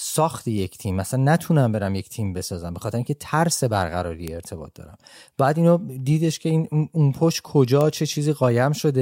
ساخت یک تیم مثلا نتونم برم یک تیم بسازم به خاطر اینکه ترس برقراری ارتباط دارم بعد اینو دیدش که این اون پشت کجا چه چیزی قایم شده